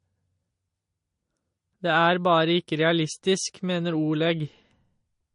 Det er bare ikke realistisk, mener Oleg.